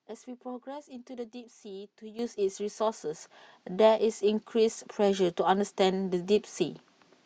as we progress into the deep sea to use its resources there is increased pressure to understand the deep sea